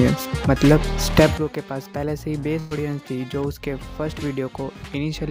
audience मतलब step bro के पास पहले से ही बेस ऑडियंस थी जो उसके फर्स्ट वीडियो को इनिशियली बूस्ट